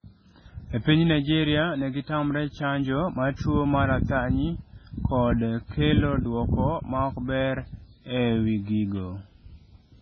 E piny Nigeria negitamre chanjo mar tuwo mar athany kod kelo dwoko maok ber e w gigo